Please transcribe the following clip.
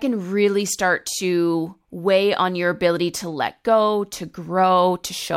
can really start to weigh on your ability to let go, to grow, to show